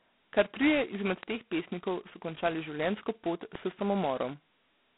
Kar trije izmed teh pesnikov so končali življenjsko pot s samomorom.